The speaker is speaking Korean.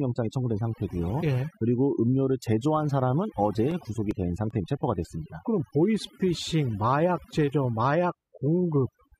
구속영장이 청구된 상태고요. 예. 그리고 음료를 제조한 사람은 어제 구속이 된 상태임 체포가 됐습니다. 그럼 보이스피싱, 마약 제조, 마약 공급